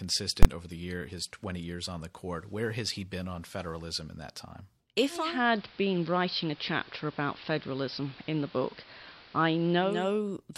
consistent over the year, his 20 years on the court. Where has he been on federalism in that time? If I had been writing a chapter about federalism in the book, I know